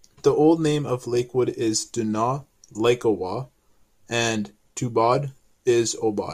The old name of Lakewood is Danaw Likowai and Tubod is Obod.